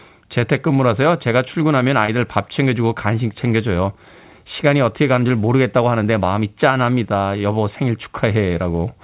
재택근무라서요. 제가 출근하면 아이들 밥 챙겨주고 간식 챙겨줘요. 시간이 어떻게 가는 줄 모르겠다고 하는데 마음이 짠합니다. 여보 생일 축하해라고